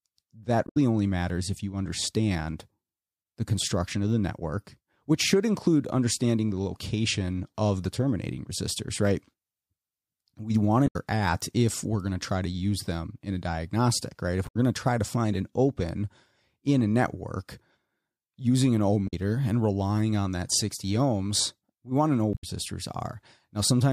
that only matters if you understand the construction of the network, which should include understanding the location of the terminating resistors, right? We want they're at if we're going to try to use them in a diagnostic, right? If going to try to find an open in a network using an ohm meter and relying on that 60 ohms, we want to know resistors are. Now, sometimes